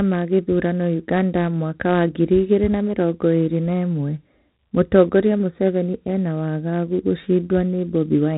ma gĩthurano Uganda mwaka wa ngiri igĩri na mĩrongo ĩĩrĩ na ĩmwe :mũtongoria Museveni ena wagagu gũcindwa nĩ Bobi